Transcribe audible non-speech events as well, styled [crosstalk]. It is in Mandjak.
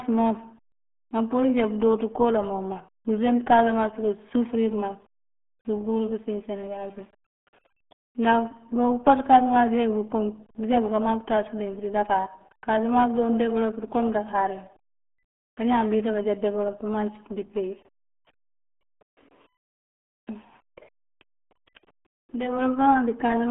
mon, mampurir pëjá búdooţ koolan mon mak bësën kasamans cíka sufërir mak dí ubúrú pësiyën senegal. Ná upaţ kasamans deenk bëpën bújá búka man pëţas uleemp dí dakar, kasamans doo dewëlopir kom dakar ruŋ, bañaan bíţa kajá dewëlopëman cíiţ dí peyi. [noise] Dewëlopëman dí kasamans